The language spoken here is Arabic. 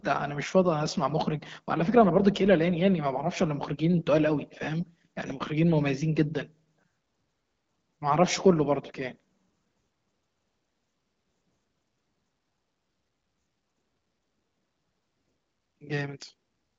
انا مش فاضي اسمع مخرج وعلى فكره انا برضو كيلا لان يعني ما بعرفش الا مخرجين تقال قوي فاهم يعني مخرجين مميزين جدا ما اعرفش كله برضو كان جامد